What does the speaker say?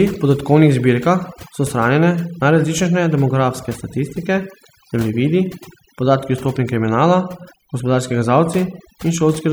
podatkovnih zbirkah so shranjene najrazličnejše demografske statistike, zemljevidi, podatki o stopnji kriminala, gospodarski kazalci in šolski